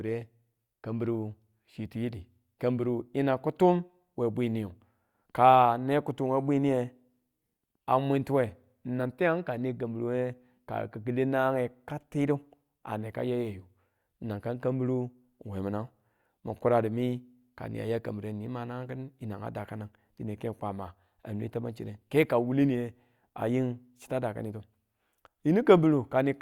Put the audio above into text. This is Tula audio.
kambire, kambiru chi tiyili kambiru yina kitum we bwiniyu, kaa ne kitum we bwiniye a mwintuwe n nan tiyang ka ne kambiruwe ku ki kite naange ka ti du ane ka ya yoyo nang kangu kambiru weminangu mu kurami ka ni a ya kambire ni ma naangi kin yinanga dakanag dine Kwama a nwe tamang chirengu ke nana wule niye Yying chita a dakanitu, yinu kambiru kani